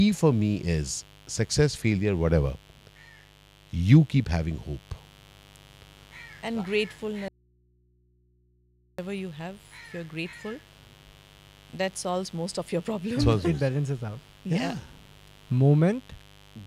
key for me is success, failure, whatever, you keep having hope. And gratefulness Whatever you have, if you're grateful, that solves most of your problems. Solves it balances out. Yeah. yeah. Moment,